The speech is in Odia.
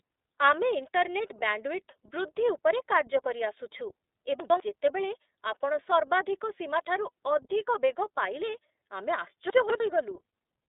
ଆମେ ଇଣ୍ଟରନେଟ୍ ବ୍ୟାଣ୍ଡୱିଡ୍‌ଥ୍ ବୃଦ୍ଧି ଉପରେ କାର୍ଯ୍ୟ କରିଆସୁଛୁ, ଏବଂ ଯେତେବେଳେ ଆପଣ ସର୍ବାଧିକ ସୀମାଠାରୁ ଅଧିକ ବେଗ ପାଇଲେ ଆମେ ଆଶ୍ଚର୍ଯ୍ୟ ହୋଇଗଲୁ!